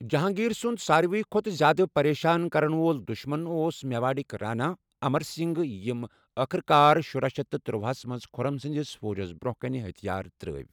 جہانٛگیٖر سُنٛد سارِوٕے کھۄتہٕ زیادٕ پَریشان کَرن وول دُشمن اوس میواڈٗك رانا ، اَمر سِنٛگھ، ییٚمہِ ٲخٕر کار شرُا شیتھ تٔرۄ ہَس منٛز خُرم سٕنٛدِس فوجس برٛونٛہہ کنہِ ہتھیار ترٛٲوِ ۔